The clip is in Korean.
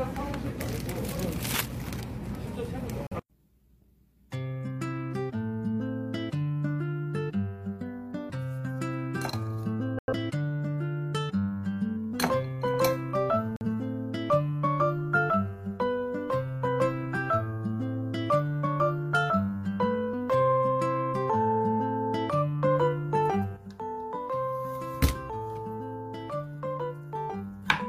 진짜 새로